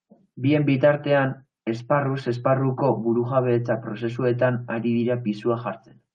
Bien bitartean, esparruz esparruko burujabetza prozesuetan ari dira pisua jartzen.